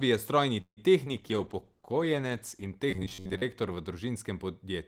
je strojni tehnik, je upokojenec in tehnični direktor v družinskem podjetju.